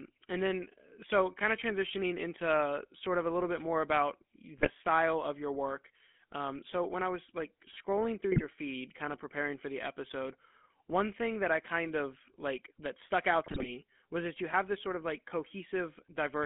and then so kind of transitioning into sort of a little bit more about the style of your work. Um, so when I was like scrolling through your feed, kind of preparing for the episode one thing that I kind of like that stuck out to me was that you have this sort of like cohesive